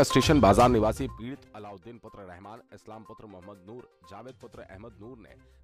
station बाजार निवासी पीड़ित अलाउद्दीन पुत्र रहमान इस्लाम पुत्र मोहम्मद नूर जावेद पुत्र अहमद नूर ने